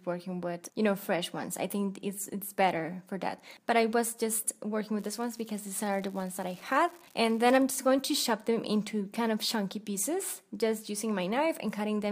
working with, you know, fresh ones. I think it's, it's better for that. But I was just working with these ones because these are the ones that I had. And then I'm just going to chop them into kind of chunky pieces, just using my knife and cutting them